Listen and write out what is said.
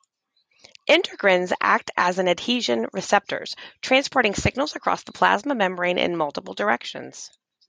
Integrins act as adhesion receptors, transporting signals across the plasma membrane in multiple directions.